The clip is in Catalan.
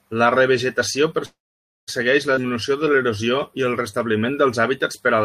La revegetació persegueix la disminució de l'erosió i el restabliment dels hàbitats per a